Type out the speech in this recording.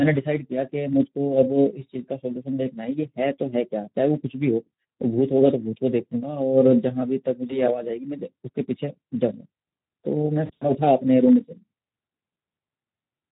मैंने डिसाइड किया कि मुझको अब इस चीज का सॉल्यूशन देखना है ये है तो है क्या चाहे वो कुछ भी हो तो भूत होगा तो भूत को देखूंगा और जहां भी तक मुझे आवाज आएगी मैं ज- उसके पीछे जाऊंगा तो मैं थोड़ा उठा अपने रूम में से